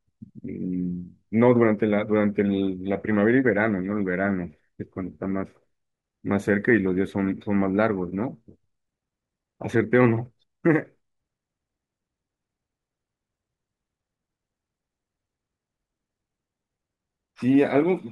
in- no, durante la, durante el- la primavera y verano, ¿no? El verano es cuando está más, más cerca y los días son, son más largos, ¿no? ¿Acerté o no? Sí, algo